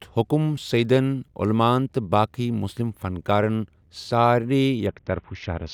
حکم سیدن، عُلماعن تہٕ باقےٕ مُسلِم فنکارن سٲرے یک طرف شہرس